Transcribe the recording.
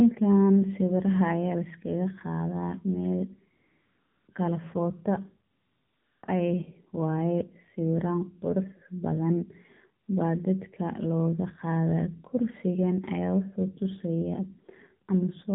Halkaan sawiraha ayaa laiskaga qaadaa. Meel galary photo eh waay. Sawiraan qurux badan baa dadka loogu qaadaa. Kursigan ayaa waxuu tusayaa ama soo